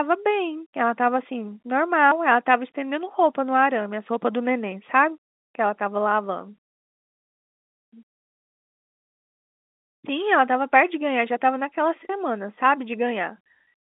tava bem, ela tava assim, normal, ela tava estendendo roupa no arame, as roupas do neném, sabe? Que ela tava lavando. Sim, ela tava perto de ganhar, já tava naquela semana, sabe? De ganhar.